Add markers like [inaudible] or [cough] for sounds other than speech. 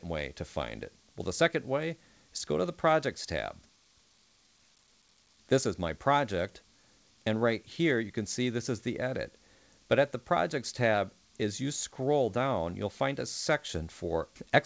way to find it? Well, the second way is go to the Projects tab. This is my project, and right here you can see this is the edit. But at the Projects tab, as you scroll down, you'll find a section for [laughs]